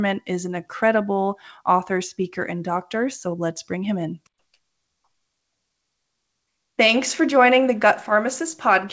is an incredible author, speaker, and doctor, so let's bring him in. Thanks for joining the Gut Pharmacist